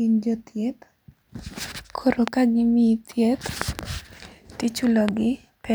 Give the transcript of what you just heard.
gin jothieth koro ka gimiyi thieth to ichulogi